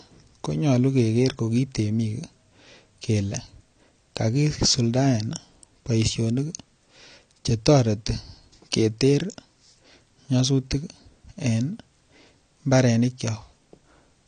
ko nyolu keger koki temik kele kakisuldaen boisionik Che toreti keter nyasutik en mbarenikyok